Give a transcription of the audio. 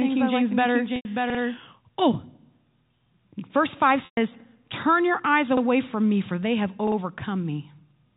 things I like the New King James better. Oh, verse 5 says, Turn your eyes away from me, for they have overcome me.